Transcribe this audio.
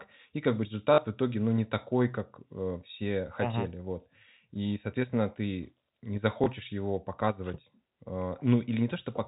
и как бы результат в итоге, ну не такой, как э, все хотели, ага. вот. И, соответственно, ты не захочешь его показывать э, ну или не то, что